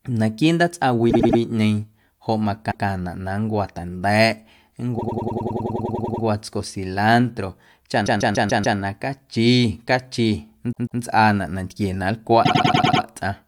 Naquiiꞌ ndaatsꞌawiiꞌñeeⁿ joꞌ macaⁿnaꞌ na nncwo̱ ta̱nda̱ꞌ nncwo̱ tsco cilantro chaꞌ na cachi cachi nntsꞌaanaꞌ nantquie na nlcwaꞌ tsꞌaⁿ